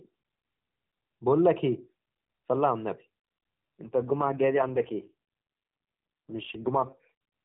بقول لك ايه صلي على النبي انت الجمعه الجايه دي عندك ايه مش الجمعه